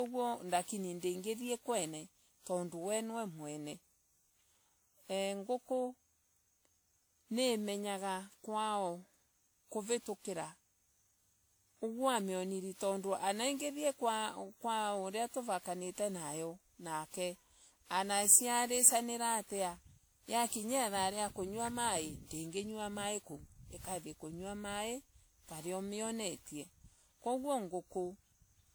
ūguo lakini ndīngīthie kwene tondū we nīwe mwene ee nguku nī īrīmenyaga kwao kūvītūkīra ugu wa mianiri tondū ana īngīthi kwao ūria tūvakanīte nayo nake ana ciarīcanīra atia ya kinya ithaa ria rū kūnywa maīī naīkigīnywa maīī kūu īkathie kūnywa maīī varia ūmionetie. koguo ngūkū